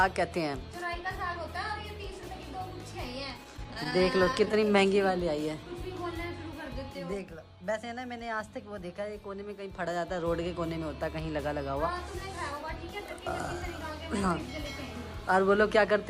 साग कहते हैं चलाई का साग होता है और ये तीस रुपए की दो गुच्छे आई हैं देख लो कितनी महंगी वाली आई है हो देख लो वैसे ना मैंने आज तक वो देखा है कोने में कहीं फटा जाता है रोड के कोने में होता कहीं लगा लगा हुआ हाँ, तो हाँ। और वो लोग क्या करते